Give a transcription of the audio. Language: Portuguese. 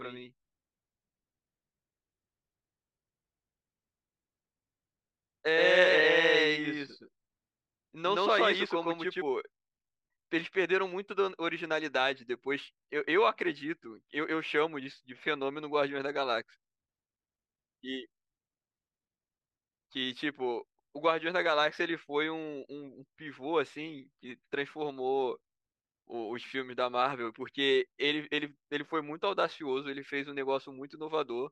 pra mim. É, é isso. Não só isso, como, tipo, eles perderam muito da originalidade depois. Eu, eu acredito, eu, eu chamo disso de fenômeno Guardiões da Galáxia. Que, tipo, o Guardiões da Galáxia ele foi um, um- um pivô, assim, que transformou o- os filmes da Marvel, porque ele, ele, ele foi muito audacioso, ele fez um negócio muito inovador